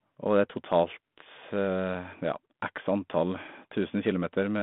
Og det er totalt, ja, x antall tusen kilometer